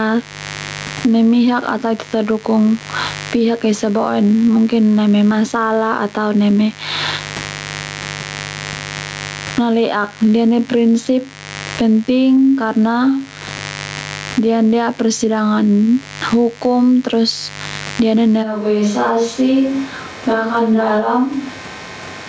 ta memihak atau Ita dukung pihak esa boe'n mungkin neme masalah atau neme nale'ak ndia ndia prinsip penting karna ndia ndia persidangan hukum terus ndia ndia negoisasi bahkan dalam